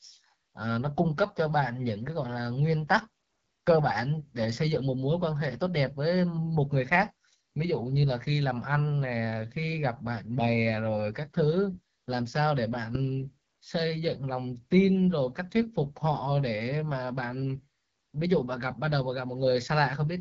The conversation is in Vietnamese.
nó cung cấp cho bạn những cái gọi là nguyên tắc cơ bản để xây dựng một mối quan hệ tốt đẹp với một người khác ví dụ như là khi làm ăn nè khi gặp bạn bè rồi các thứ làm sao để bạn xây dựng lòng tin rồi cách thuyết phục họ để mà bạn ví dụ bạn gặp ban đầu bạn gặp một người xa lạ không biết